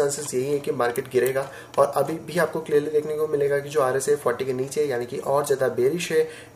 chances यही है कि मार्केट गिरेगा और अभी भी आपको क्लियरली देखने को मिलेगा कि जो आर एस ए फोर्टी के नीचे यानी कि और ज़्यादा बेरिश है